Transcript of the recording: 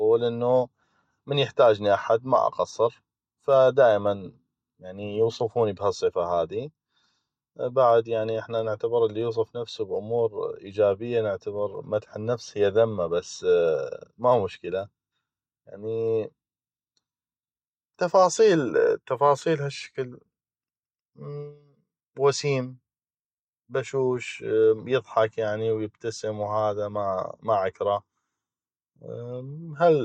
نقول انو من يحتاجني احد ما اقصر ف دائما يوصفوني بهالصفة هاذي بعد يعني احنا نعتبر اللي يوصف نفسو ب امور ايجابيه نعتبر مدح النفس هي ذمه بس ما مشكلة يعني تفاصيل تفاصيل هشكل وسيم بشوش يضحك يبتسم ما عكره